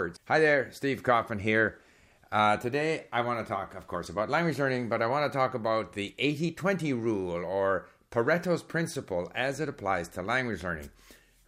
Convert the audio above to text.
words. Hi there, Steve Kaufmann here. Uh, today, I want to talk, of course, about language learning, but I want to talk about the 80 20 rule or Pareto's principle as it applies to language learning.